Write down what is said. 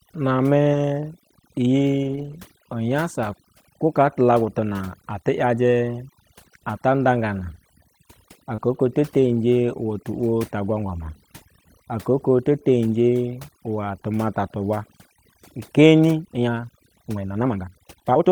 Na ame iyi unyasa ko kaa tulagu tuna atu yaje ata nda gana aka oho te yije uwe tuwo ta ngwagwama, aka note teriji uwa tunata tubwa iheini uyan we ne namanga potutu